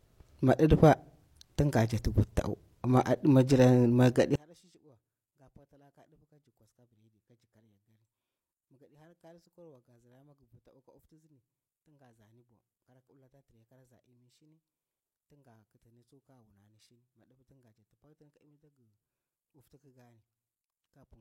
mi didipa kinga javvitta uwu mi a mi jiran mi gadi hara shishibuwa ga pak tala ka dipa kag kwas ka biredi kaji karya kikari mi gadi hara kari sukwarwa gazara mig vitta u ka uftisini tiga zani bwon kara kilbila ka tire kara za imin shini tinga kitini ka wunani shini ma dipa tinga jakti paktini ka imi tagi uftikikani ka